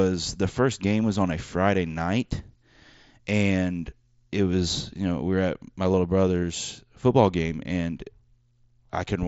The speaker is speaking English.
was the first game was on a Friday night, and it was you know we were at my little brother's football game, and I couldn't